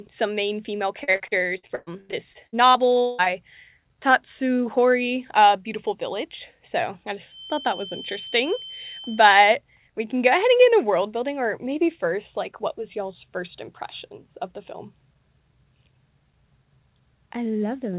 some main female characters from this novel by Tatsuo Hori, uh, Beautiful Village. So I just thought that was interesting. But we can go ahead and get into world building, or maybe first, like, what was y'all's first impressions of the film? I love the